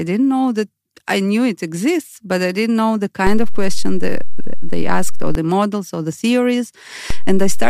didn't know that I knew it exists, but I didn't know the kind of question that they asked, or the models, or the theories. And I